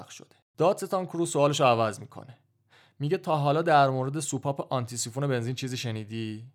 شده دادستان کرو سوالش عوض میکنه میگه تا حالا در مورد سوپاپ آنتیسیفون بنزین چیزی شنیدی